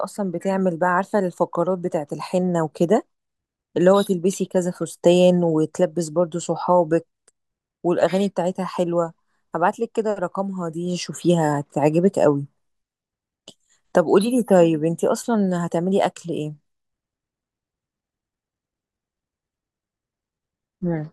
اصلا بتعمل بقى عارفة الفقرات بتاعت الحنة وكده اللي هو تلبسي كذا فستان وتلبس برضو صحابك والاغاني بتاعتها حلوة هبعتلك كده رقمها دي شوفيها هتعجبك قوي طب قوليلي طيب انتي اصلا هتعملي اكل ايه مم.